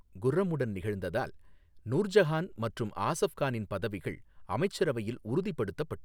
குர்ரமுடன் நிகழ்ந்ததால் நூர்ஜஹான் மற்றும் ஆசஃப் கானின் பதவிகள் அமைச்சரவையில் உறுதிப்படுத்தப்பட்டது.